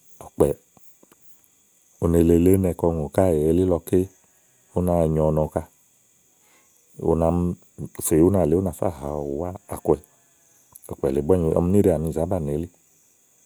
ɔ̀kpɛ̀ u ne lele ínɛ̀ kɔ ùŋò káèè elílɔké ú náa nyo ɔnɔ ká. Ù nà mi fè únà lèe ú nà fá hàa úwá àkɔ ɔwɛ ɔ̀kpɛ̀ le búá nyòo ɔmi níɖe ánì zàá bani